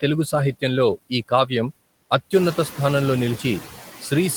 తెలుగు సాహిత్యం లో ఈ కావ్యం అత్యున్నత స్థానంలో నిలిచి శ్రీశ్రీ